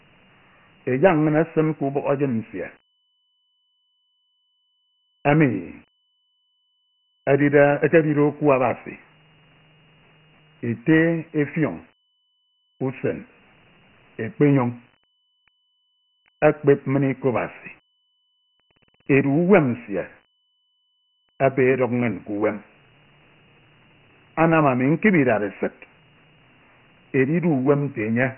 e yak inñ esin ke ubọk eyin nsie emi edide ekedide eku Abasi Ete Effiong usen Ekpenyong ekpep min iko Abasi. Edi unem nsie ebe oduk inñ ke uwam, unam amu nkip idaresi edidu uwam nte enye